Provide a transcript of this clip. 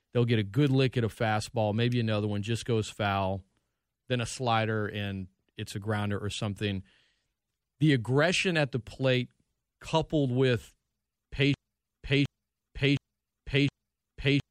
they'll get a good lick at a fastball, maybe another one just goes foul, then a slider, and it's a grounder or something. The aggression at the plate coupled with patience